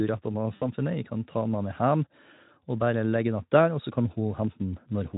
bor rett attmed Samfundet, jeg kan ta den med meg heim og bare legge den att der, og så kan hun hente den når hun